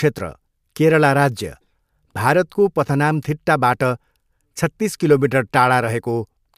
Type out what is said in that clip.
क्षेत्र, केरला राज्य, भारतको पथनामथिट्टाबाट छत्तिस किलोमिटर टाढा रहेको